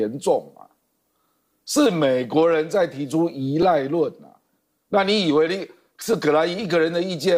严重啊，是美国人在提出依赖论啊？那你以为是葛莱伊一个人的意见